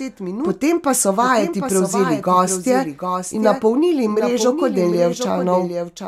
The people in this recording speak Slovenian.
deset minut, potem pa so vajeti prevzeli gostje in napolnili mrežo Kodeljevčanov.